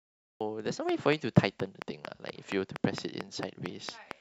oh there's some way for you to tighten the thing lah like if you were to press it in sideways